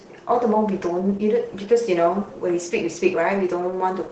all them all we don't either because you know when we speak we speak right we don't want to